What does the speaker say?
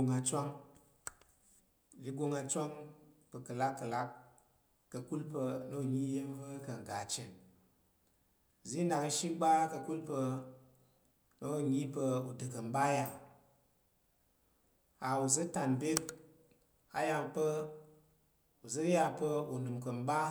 acwang. Uza, i gwang acwong pa̱ kalakkalak; ka̱ kul pa̱ na s nyi iya̱n va̱ ka̱ ngga achen, uza i nak ishi kpa’ ka̱kul pa̱ o’ nyi pa̱ uda ka̱ ɓa ya’. A uza̱ yan byet, a ya’ pa̱ uza̱ ya pa̱